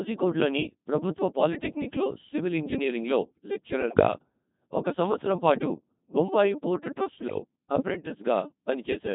కోజికోడ్లోని ప్రభుత్వ పాలిటెక్నిక్లో సివిల్ ఇంజనీరింగ్లో లెక్చరర్గా, ఒక సంవత్సరంపాటు బొంబాయి పోర్ట్ ట్రస్ట్లో అప్రెంటిస్గా పనిచేశారు.